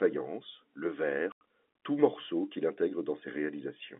faïence, le verre, tous morceaux qu'il intègre dans ses réalisations.